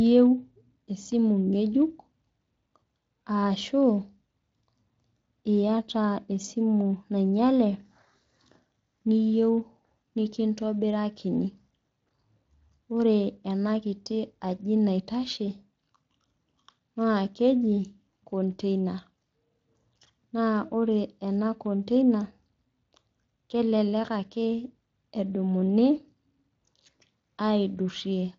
iyeu esimu ng'ejuk, ashu iata esimu nainyale niyou nekintobirakini. Ore ena kiti aji naitashe naa keji konteina, naa ore ena konteina kelelek ake edumuni aidurie